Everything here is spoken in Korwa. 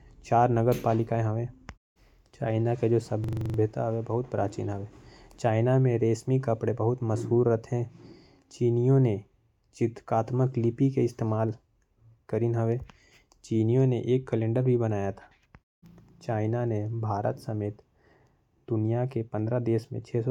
चार नगर पालिकाएँ। और दो विशेष प्रशासनिक क्षेत्र अन्तर्गत हैं। चाइना में रेशमी कपड़े बहुत मशहूर है। चाइना बहुत सारा देश में